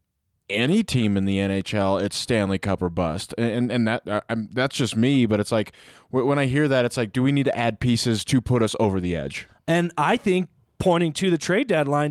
any team in the NHL, it's Stanley Cup or bust. And and, that uh, I'm, that's just me, but it's like when I hear that, it's like, do we need to add pieces to put us over the edge? And I think pointing to the trade deadline